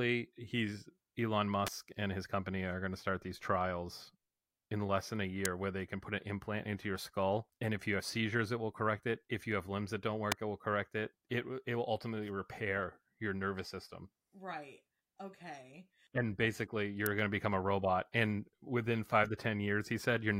he's Elon Musk and his company are going to start these trials in less than a year where they can put an implant into your skull and if you have seizures it will correct it if you have limbs that don't work it will correct it it it will ultimately repair your nervous system right Okay. And basically, you're going to become a robot. And within five to 10 years, he said, you're